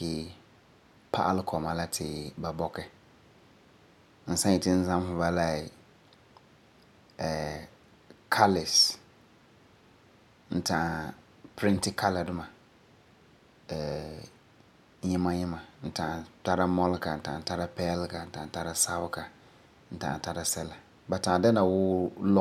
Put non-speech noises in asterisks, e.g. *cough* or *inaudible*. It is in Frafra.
pa'alɛ kɔma la ti ba bɔkɛ. N san yeti n zamesɛ ba la *hesitation* colors n ta'am print colour duma *hesitation* yima yima n ta'am tara mɔlega, n ta'am tara pɛɛlega.